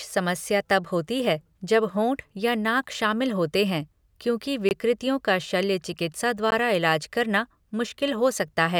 समस्या तब होती है जब होंठ या नाक शामिल होते हैं, क्योंकि विकृतियों का शल्य चिकित्सा द्वारा इलाज करना मुश्किल हो सकता